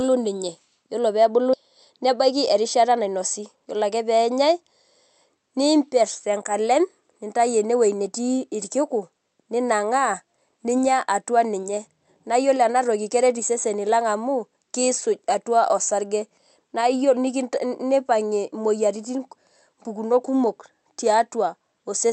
ninye. Yiolo pebulu nebaiki erishata nainosi. Yiolo ake peenyai, niimper tenkalem, nintayu enewei netii irkiku, ninang'aa, ninya atua ninye. Na iyiolo enatoki keret iseseni lang amu, kiisuj atua osarge. Nipang'ie imoyiaritin pukunot kumok tiatua